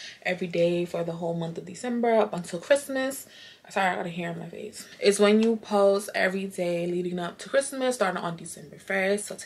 every day for the whole month of December up until Christmas. Sorry, I got a hair in my face. It's when you post every day leading up to Christmas, starting on December 1st. So